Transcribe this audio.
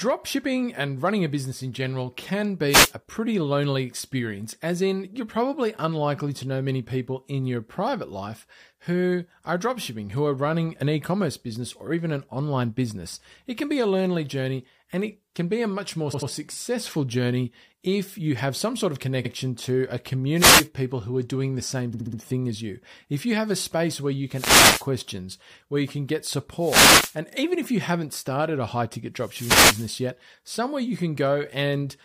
Drop shipping and running a business in general can be a pretty lonely experience, as in, you're probably unlikely to know many people in your private life who are drop shipping, who are running an e commerce business or even an online business. It can be a lonely journey and it can be a much more successful journey if you have some sort of connection to a community of people who are doing the same thing as you. If you have a space where you can ask questions, where you can get support, and even if you haven't started a high ticket dropshipping business yet, somewhere you can go and